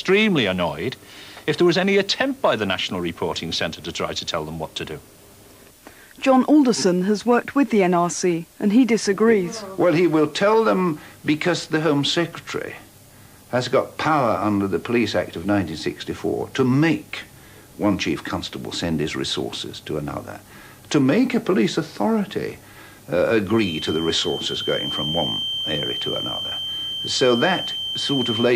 extremely annoyed if there was any attempt by the National Reporting Centre to try to tell them what to do. John Alderson has worked with the NRC and he disagrees. Well, he will tell them because the Home Secretary has got power under the Police Act of 1964 to make one chief constable send his resources to another to make a police authority uh, agree to the resources going from one area to another. So that sort of